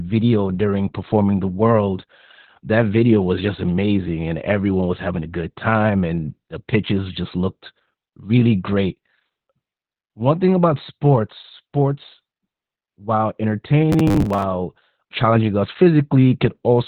video during performing the world, that video was just amazing and everyone was having a good time and the pitches just looked really great. One thing about sports, sports, while entertaining, while challenging us physically, could also